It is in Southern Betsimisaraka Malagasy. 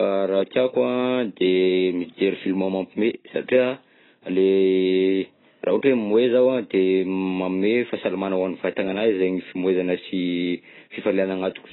A raha tiako an de mijery film mampihomehy, satria le, raha ohatra hoe mimohehy zaho an de manome fahasalamana ho an'ny vatagnanahy zegny fimohezana sy fifaliana agnatiko